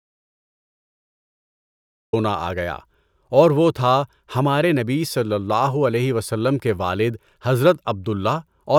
رونا آ گیا اور وہ تھا ہمارے نبی صلی اللہ علیہ وسلم کے والد حضرت عبد اللہ